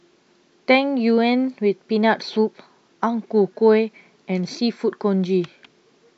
Tang Yuen with Peanut Soup Ang Ku Kueh and Seafood Congee